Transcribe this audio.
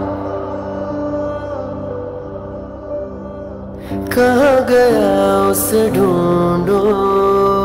कहा गया उसे ढूंढ